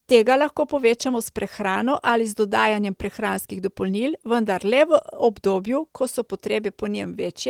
Tega lahko povečamo s prehrano ali z dodajanjem prehranskih dopolnil, vendar le v obdobju, ko so potrebe po njem večje,